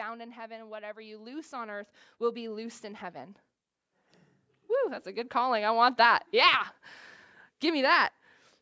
bound in heaven, and whatever you loose on earth will be loosed in heaven. Woo, that's a good calling. I want that. Yeah. Give me that.